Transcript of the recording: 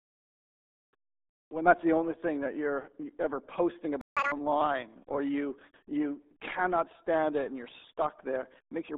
when that's the only thing that you're ever posting about online, or you, you cannot stand it and you're stuck there, it makes your